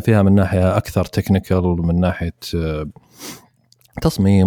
فيها من ناحيه اكثر تكنيكال من ناحيه آه، تصميم